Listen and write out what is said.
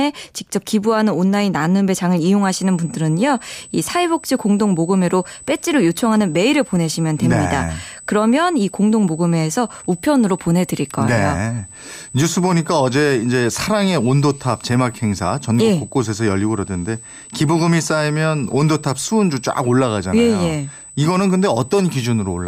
직접 기부하는 온라인 나눔 배장을 이용하시는 분들은요. 이 사회복지 공동 모금회로 배지를 요청하는 메일을 보내시면 됩니다. 네. 그러면 이 공동 모금회에서 우편으로 보내드릴 거예요. 네. 뉴스 보니까 어제 이제 사랑의 온도탑 제막 행사 전국 예. 곳곳에서 열리고 그러던데 기부금이 쌓이면 온도탑 수은주 쫙 올라가잖아요. 예, 예. 이거는 근데 어떤 기준으로